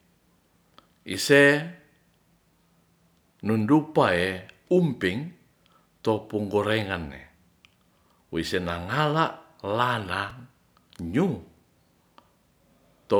ise nundupae umping topungorengane weise nagnala lana nyung